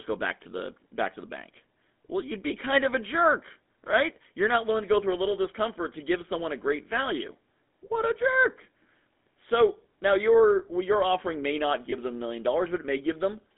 go back to the back to the bank." Well, you'd be kind of a jerk, right? You're not willing to go through a little discomfort to give someone a great value. What a jerk. So now, your your offering may not give them a million dollars, but it may give them